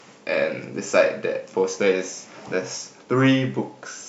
and beside that poster is this three books